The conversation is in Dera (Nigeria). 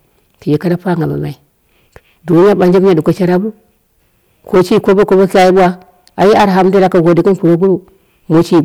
kuye kara pangha mamai, duniya ɓanje miya ɗuko sharapru ko shi kobo kobo kai ɓwa, ai arhamdwlayi ka gode gɨn puroguruwu, muu shi